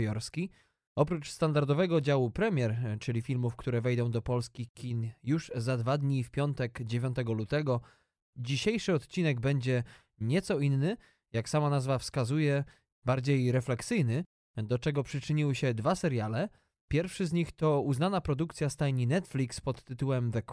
nowojorski. Oprócz standardowego działu premier, czyli filmów, które wejdą do polskich kin już za dwa dni w piątek 9 lutego, dzisiejszy odcinek będzie nieco inny, jak sama nazwa wskazuje, bardziej refleksyjny, do czego przyczyniły się dwa seriale – Pierwszy z nich to uznana produkcja stajni Netflix pod tytułem The